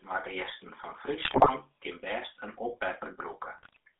noardeasten fan Fryslân kin bêst in oppepper brûke.